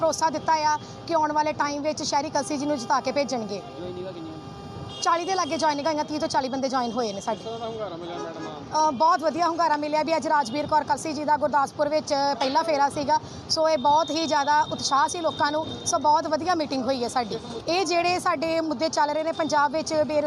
ਭਰੋਸਾ ਦਿੱਤਾ ਆ ਕਿ ਆਉਣ ਵਾਲੇ ਟਾਈਮ ਵਿੱਚ ਸ਼ਹਿਰੀ ਕਲਸੀ ਜੀ ਨੂੰ ਜਿਤਾ ਕੇ ਭੇਜਣਗੇ 40 ਦੇ ਲਾਗੇ ਜੁਆਇਨਿੰਗ ਆਈਆਂ 30 ਤੋਂ 40 ਬੰਦੇ ਜੁਆਇਨ ਹੋਏ ਨੇ ਸਾਡੇ ਮਿਲਿਆ ਮੈਡਮ ਬਹੁਤ ਵਧੀਆ ਹੁੰਗਾਰਾ ਮਿਲਿਆ ਵੀ ਅੱਜ ਰਾਜਵੀਰ ਕੌਰ ਕਲਸੀ ਜੀ ਦਾ ਗੁਰਦਾਸਪੁਰ ਵਿੱਚ ਪਹਿਲਾ ਫੇਰਾ ਸੀਗਾ ਸੋ ਇਹ ਬਹੁਤ ਹੀ ਜ਼ਿਆਦਾ ਉਤਸ਼ਾਹ ਸੀ ਲੋਕਾਂ ਨੂੰ ਸੋ ਬਹੁਤ ਵਧੀਆ ਮੀਟਿੰਗ ਹੋਈ ਹੈ ਸਾਡੀ ਇਹ ਜਿਹੜੇ ਸਾਡੇ ਮੁੱਦੇ ਚੱਲ ਰਹੇ ਨੇ ਪੰਜਾਬ ਵਿੱਚ